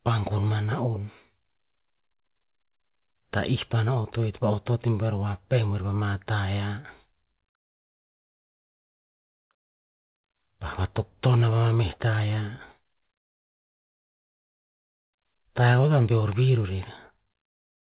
Pa gonn ma na'on, ta'ih pano otoet va otot i buer boa pe'ah ri buer pa ma taia, pa vatok taon pa ma meh taia. Taia ita beor vir o rer,